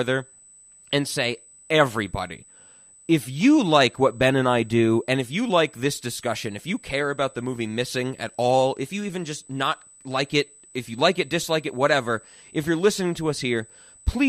farther and say, everybody, if you like what Ben and I do, and if you like this discussion, if you care about the movie Missing at all, if you even just not like it, if you like it, dislike it, whatever, if you're listening to us here, please